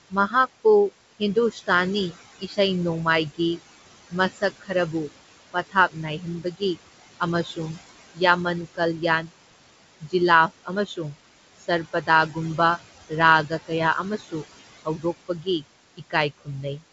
ꯃꯍꯥꯛꯄꯨ ꯍꯤꯟꯗꯨꯁꯇꯥꯅꯤ ꯏꯁꯩ ꯅꯣꯡꯃꯥꯏꯒꯤ ꯃꯁꯛ ꯈꯔꯕꯨ ꯄꯊꯥꯞ ꯅꯥꯏꯍꯟꯕꯒꯤ ꯑꯃꯁꯨꯡ ꯌꯥꯃꯟ ꯀꯜꯌꯥꯟ, ꯖꯤꯂꯥꯐ ꯑꯃꯁꯨꯡ ꯁꯔꯄꯥꯗꯒꯨꯝꯕ ꯔꯥꯒ ꯀꯌꯥ ꯑꯃꯁꯨ ꯍꯧꯗꯣꯛꯄꯒꯤ ꯏꯀꯥꯏꯈꯨꯝꯅꯩ꯫